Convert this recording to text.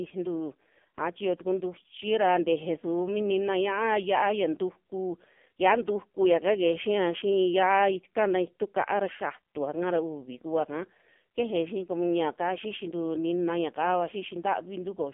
a chiyo tuku ntuchi ra teje su minina ñia- yia'a ya ntuku, yia'a ntuku yaka keje xia, xii yia'a kana itu ka'a ra xiatuaka ra uvi kuaka keje xii comi yaka xixintu, nina yakava xixi ntavitu koo